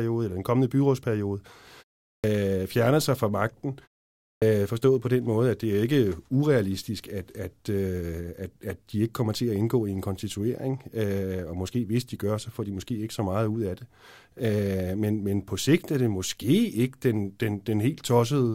eller en kommende byrådsperiode øh, fjerner sig fra magten, øh, forstået på den måde, at det er ikke urealistisk, at, at, øh, at, at de ikke kommer til at indgå i en konstituering, øh, og måske hvis de gør, så får de måske ikke så meget ud af det. Øh, men, men på sigt er det måske ikke den, den, den helt tossede